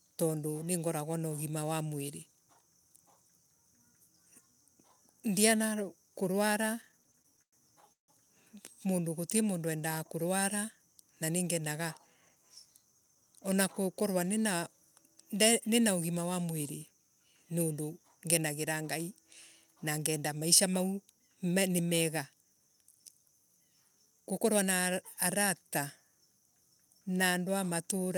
tondu ningoragua na ugima wa mwiiri. Ndiana kuniara Mundu gutiemundu wendaga kuniara na ningenaga ana gukorwo nina ndai Nina ugima wa mwirii ni undu ngenagira ngai na ngenda maisha mau ni mega. Gukorwo na arata na andu a matura